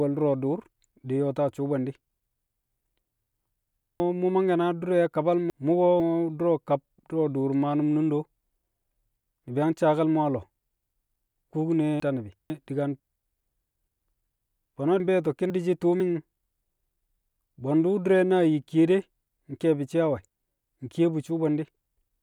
bo̱l dṵro̱ dṵṵr, de yo̱o̱ta sṵṵ bwẹndi̱. Mu̱ ko̱ mu̱ mangke̱ na di̱re̱ a kabal mo̱ du̱ro̱ kab du̱ro̱ dṵṵr maa nu̱m nunde wu̱ ni̱bi̱ yang saake̱l mo̱ a lo̱o̱. Kubine di̱ ka nta ni̱bi̱. Fo̱no̱ di̱shi̱ tṵṵ mbe̱e̱to̱ ki̱ni̱ng bwe̱ndu̱ di̱rẹ na yi kiye de, nke̱e̱bi̱ shi̱ a we̱, nkiye bu sṵṵ bwe̱ndi̱.